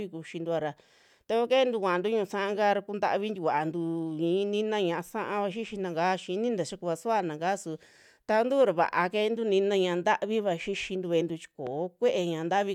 kuchintua ra, ta kuu ke'entu kuantu ñu'u sa'aka ra kuntavi tikuantu i'i nina ñaa sa'ava xixinaka, xini tayakuva suvanaka su takuntuu ra vaa keentu nina ñaa natviva xixintu ve'entu chi ko'o kue'e ñaa ntavika,